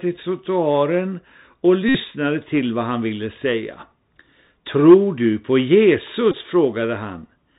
till trottoaren och lyssnade till vad han ville säga. Tror du på Jesus? frågade han.